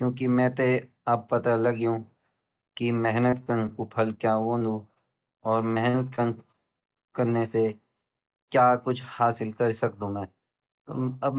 क्युकी मैते अब पता लगी की ममेहनत कनो फल क्या वोंदु और मेहनत कन से क्या कुछ हासिल कर सकदु मै ता अब